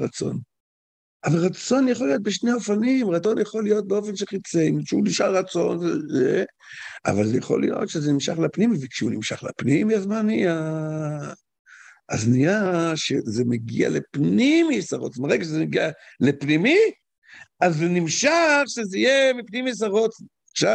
הרצון. אבל רצון יכול להיות בשני אופנים, רצון יכול להיות באופן שחיצים, שהוא נשאר רצון, זה, אבל זה יכול להיות שזה נמשך לפנים, וכשהוא נמשך לפנים, אז מה אז נהיה שזה מגיע לפנים יסרות. ברגע שזה מגיע לפנימי, אז זה נמשך שזה יהיה מפנים יסרות. עכשיו